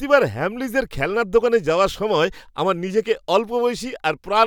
প্রতিবার হ্যামলিজের খেলনার দোকানে যাওয়ার সময় আমার নিজেকে অল্পবয়সি আর